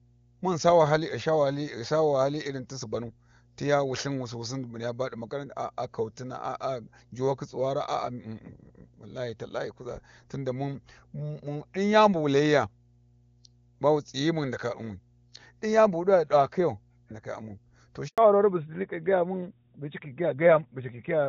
mun ghi sa wahali ghi sha wahali irin ti subu nuti yan wulthin wususin subu niyya baɗi makaranti a'a kautina a'a njuwakhin tsuwara a'a wallahi tallahi ghi kuza tunda ɗin yani bu mu layiya ba wu tsaighumun ghi ndaka u'nwi, din yani bu wu ɗi va dawa khiyan ghi ndaka u'ma. To shawawari khikhiya